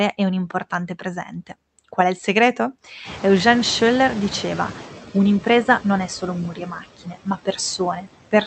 e un importante presente. Qual è il segreto? Eugene Schöller diceva: Un'impresa non è solo muri e macchine, ma persone,